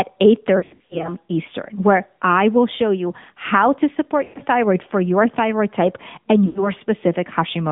at 8:30 p.m. Eastern where I will show you how to support thyroid for your thyroid type and specific Hashimoto's